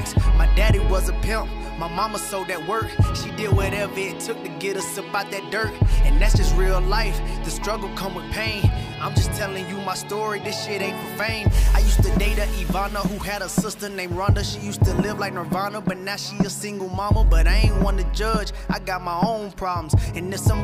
My daddy was a pimp, my mama sold that work. She did whatever it took to get us up out that dirt, and that's just real life. The struggle come with pain. I'm just telling you my story, this shit ain't for fame. I used to date a Ivana who had a sister named Rhonda. She used to live like Nirvana, but now she a single mama. But I ain't one to judge, I got my own problems. And if